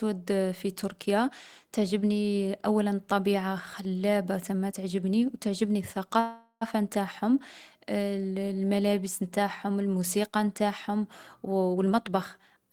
في تركيا. تعجبني أولا الطبيعة خلابة تما تعجبني، و تعجبني الثقافة نتاعهم. الـ الملابس نتاعهم، الموسيقى نتاعهم، و و المطبخ